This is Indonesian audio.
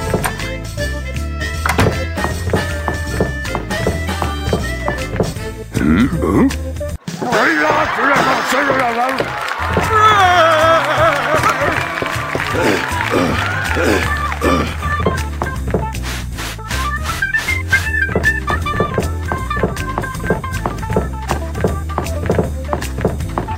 Rủi lo chủ là một số là lắm